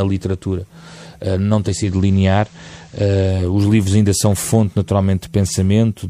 literatura. Eh, não tem sido linear. Eh, os livros ainda são fonte, naturalmente, de pensamento,